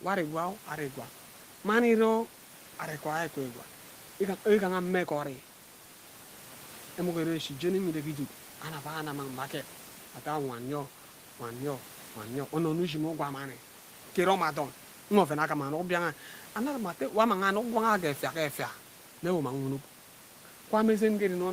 naw ari-gwai mani ire gwa ari ikugwa igaha igaha mme egori anuk ereshi jeni mme ire ke iviok anunk avagana me aman mme aked wanyo wanya wanyo onno onno ushi mme ugwa mani ke irom athon muo oven agam annuk mbian arh anna adum atte nwo annang annuk ngwang ayo ghe efia ke efia mme nwo ummang unnuk wum mme sen ghe ren onno